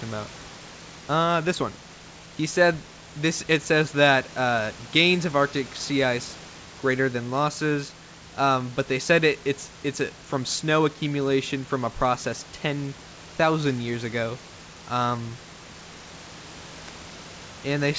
about. Uh, this one. He said this. It says that uh, gains of Arctic sea ice greater than losses. Um, but they said it, it's it's a, from snow accumulation from a process ten thousand years ago, um, and they